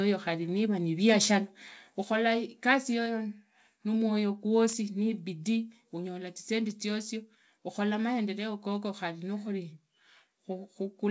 yoyo numwoyo gwasi nibidii unyola zisendi zwozia ukhola maendelea gogo khari niva nikhugulu